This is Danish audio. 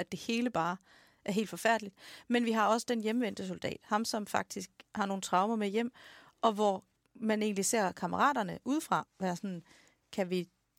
at det hele bare er helt forfærdeligt. Men vi har også den hjemvendte soldat, ham som faktisk har nogle traumer med hjem, og hvor man egentlig ser kammeraterne udefra være sådan, kan vi,